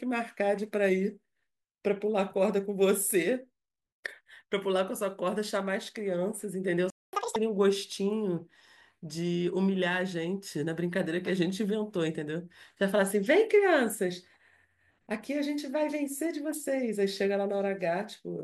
que marcar de para ir, para pular corda com você, para pular com a sua corda, chamar as crianças, entendeu? Só para eles terem um gostinho de humilhar a gente na brincadeira que a gente inventou, entendeu? Já falar assim: vem, crianças! Aqui a gente vai vencer de vocês. Aí chega lá na hora H, tipo,